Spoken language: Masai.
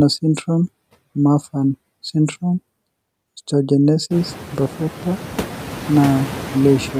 sydromr, Marfan Syndrome, osteogenesis imperfecta na ileishoi.